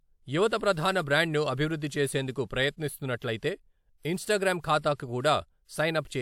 యువత ప్రధాన బ్రాండ్ను అభివృద్ధి చేసేందుకు ప్రయత్నిస్తున్నట్లయితే, ఇంస్టాగ్రామ్ ఖాతాకు కూడా సైన్ అప్